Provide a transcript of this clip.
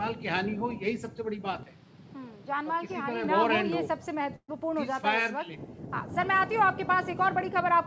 माल की हानि हो यही सबसे बड़ी बात है हम्म, जानमाल तो की हानि ना हो ये सबसे महत्वपूर्ण हो जाता है इस वक्त हाँ, सर मैं आती हूँ आपके पास एक और बड़ी खबर आपको